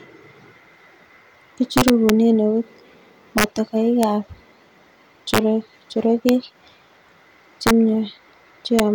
Kichuruken eut motokoikab jorokek